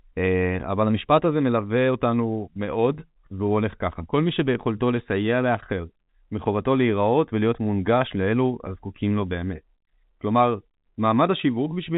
אה, אבל המשפט הזה מלווה אותנו מאוד, והוא הולך ככה: כל מי שביכולתו לסייע לאחר, מחובתו להיראות ולהיות מונגש לאלו הזקוקים לו באמת. כלומר, מעמד השיווק